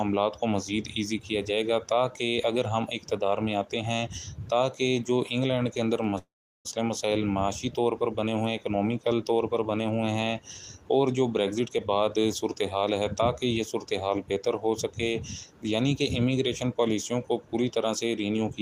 معاملات کو مزید ایزی کیا جائے گا تاکہ اگر ہم اقتدار میں آتے ہیں تاکہ جو انگلینڈ کے اندر مسئلے مسائل معاشی طور پر بنے ہوئے ہیں اکنامیکل طور پر بنے ہوئے ہیں اور جو بریگزٹ کے بعد صورتحال ہے تاکہ یہ صورتحال بہتر ہو سکے یعنی کہ امیگریشن پالیسیوں کو پوری طرح سے رینیو